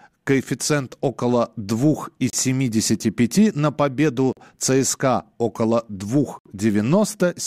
коэффициент около 2,75, на победу ЦСКА около 2,97.